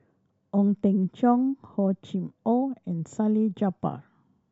Ong Teng Cheong Hor Chim Or and Salleh Japar